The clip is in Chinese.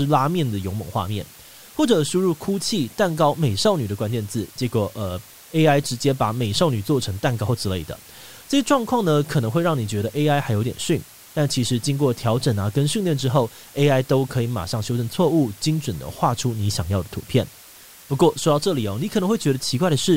拉面的勇猛画面。或者输入哭泣蛋糕美少女的关键字，结果呃 AI 直接把美少女做成蛋糕之类的。这些状况呢，可能会让你觉得 AI 还有点逊。但其实经过调整啊，跟训练之后，AI 都可以马上修正错误，精准的画出你想要的图片。不过说到这里哦，你可能会觉得奇怪的是，